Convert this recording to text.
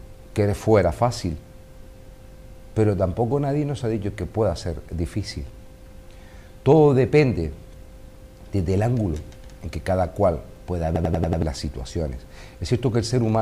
que fuera fácil, pero tampoco nadie nos ha dicho que pueda ser difícil. Todo depende desde el ángulo en que cada cual pueda ver las situaciones. Es cierto que el ser humano